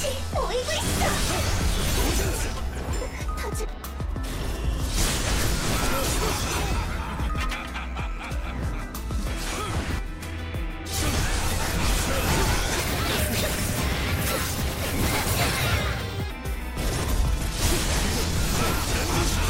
一、おいぶい。